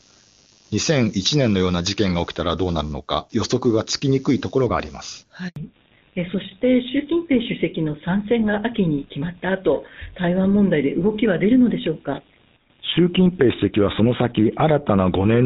2001年のような事件が起きたらどうなるのか予測がつきにくいところがあります。はいえそして習近平主席の参戦が秋に決まった後台湾問題で動きは出るのでしょうか習近平主席はその先新たな5年